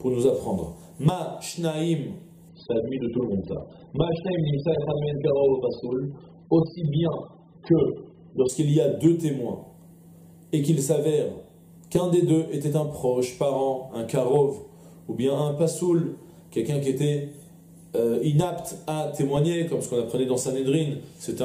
pour nous apprendre. Ma shnaim, ça admis de tout le monde ça. Ma shnaim nimsa echad men pasoul, aussi bien que lorsqu'il y a deux témoins et qu'il s'avère qu'un des deux était un proche, parent, un karov, ou bien un pasoul, quelqu'un qui était euh, inapte à témoigner, comme ce qu'on apprenait dans Sanhedrin, c'était